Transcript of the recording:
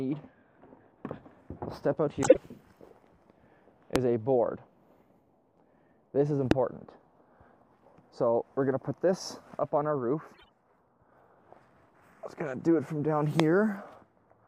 need, I'll step out here, is a board. This is important. So we're going to put this up on our roof. I going to do it from down here